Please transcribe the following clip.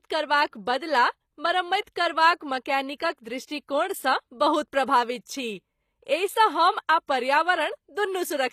करबाक बदला मरम्मति करबाक मैकेनिकक दृष्टिकोणसँ बहुत प्रभावित छी। एहिसँ हम आ पर्यावरण दुनू